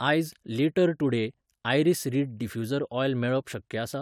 आयज, later today, iris reed diffuser oil मेळप शक्य आसा